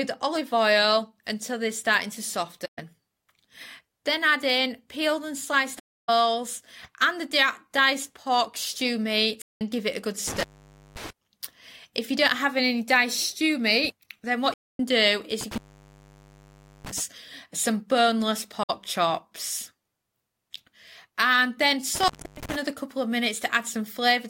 with olive oil until they're starting to soften then add in peeled and sliced apples and the diced pork stew meat and give it a good if you don't have any diced stew meat, then what do is some boneless pork chops. And then another couple of minutes to add some flavour